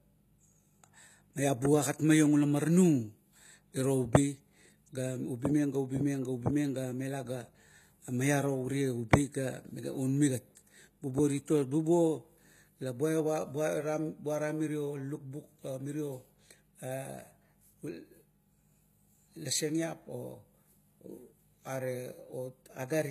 miabu agat maiong ura maranu iro ubi, ga ubi meng, ga ubi meng ga ubimeng ga mela ga maiaro ure ubi un migat. Bubuo titot, bubuo la bura, buiram miro lukbuk ga mirio lasengiap o are ot agaritit